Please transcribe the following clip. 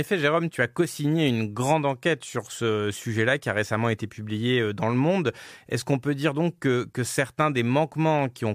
effet, Jérôme, tu as co-signé une grande enquête sur ce sujet-là qui a récemment été publiée euh, dans Le Monde. Est-ce qu'on peut dire donc que, certains des manquements qui ont